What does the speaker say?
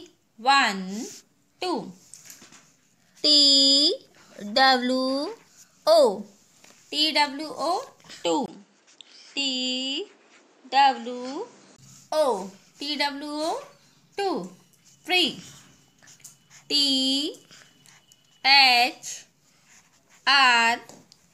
one two. T W O. T W O two. T W O. T W O two. Three. T H are